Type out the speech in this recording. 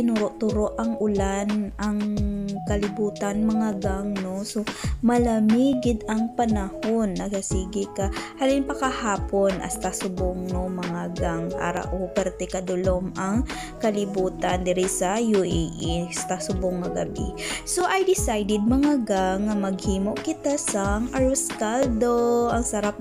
tinuro-turo ang ulan, ang kalibutan mga gang, no? So, malamigid ang panahon. Nagasigi ka. Halin pa kahapon hasta subong, no, mga gang. Ara o perte kadulom ang kalibutan diri sa UAE. Hasta subong nga gabi. So, I decided mga gang nga maghimo kita sang arroz caldo. Ang sarap